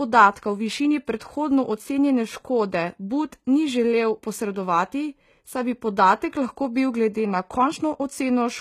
podatka o višini predhodno ocenjene škode But ni želel posredovati, saj bi podatek lahko bil glede na končno oceno